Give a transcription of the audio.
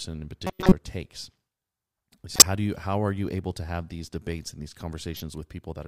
in particular takes. say, how do you how are you able to have these debates and these conversations with people that